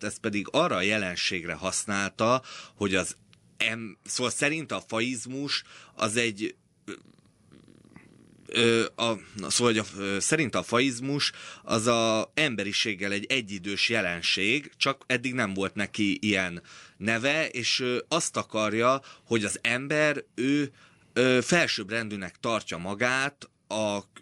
ezt pedig arra a jelenségre használta, hogy az em, szóval szerint a faizmus az egy a, a, szóval, hogy a, szerint a faizmus az a emberiséggel egy egyidős jelenség, csak eddig nem volt neki ilyen neve, és azt akarja, hogy az ember ő felsőbbrendűnek tartja magát a